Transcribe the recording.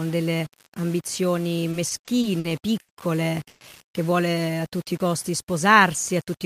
delle ambizioni meschine, piccole, che vuole a tutti i costi sposarsi, a tutti